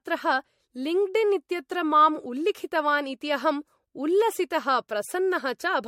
LinkedIn इत्यत्र माम् उल्लिखितवान् इति अहम् उल्लसितः प्रसन्नः च